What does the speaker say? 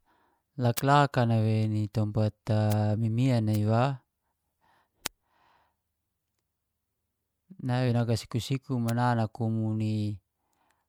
laklak a nawei ni tompat a mimian iwa. nawei naga siku-siku mana nakumu ni